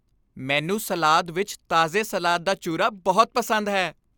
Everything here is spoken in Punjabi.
ਮੈਨੂੰ ਸਲਾਦ ਵਿੱਚ ਤਾਜ਼ੇ ਸਲਾਦ ਦਾ ਚੂਰਾ ਬਹੁਤ ਪਸੰਦ ਹੈ।